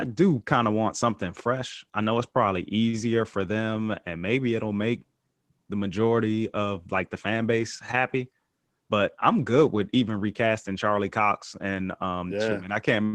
I do kind of want something fresh. I know it's probably easier for them, and maybe it'll make the majority of like the fan base happy but I'm good with even recasting Charlie Cox and um yeah. and I can't